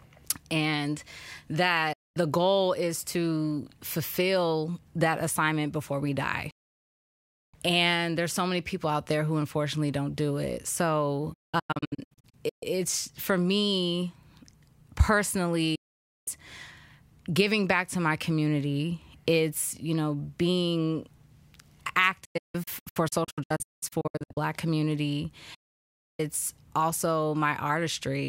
and that the goal is to fulfill that assignment before we die. and there's so many people out there who unfortunately don't do it. So mm-hmm. um, it, it's for me personally, giving back to my community. It's you know being active for social justice for the Black community, it's also my artistry